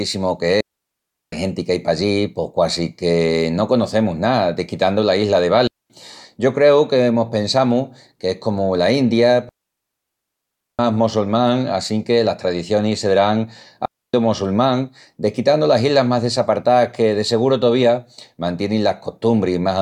grandíssimu qu'es genti qu'ai pallí, pos quasi que no conocemus ná, desquitandu la isla de Bali. Yo creu que mos pensamus qu'es comu la India más mossulmán assinque las tradicionis sedrán astilu mossulmán desquitandu las islas más desapartás que de seguru tovía mantienin las costumbris más